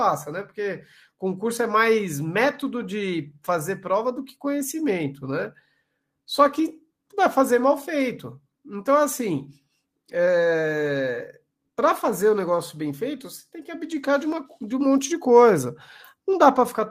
passa, né? Porque concurso é mais método de fazer prova do que conhecimento, né? Só que vai fazer mal feito. Então, assim, é... para fazer o negócio bem feito, você tem que abdicar de, uma, de um monte de coisa. Não dá para ficar